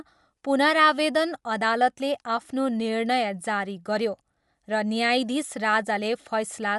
पुनरावेदन अदालतले आफ्नो निर्णय जारी गऱ्यो र न्यायाधीश राजाले फैसला